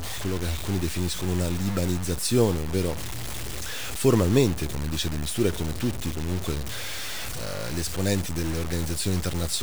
quello che alcuni definiscono una libanizzazione, ovvero formalmente, come dice Di Mistura e come tutti comunque eh, gli esponenti delle organizzazioni internazionali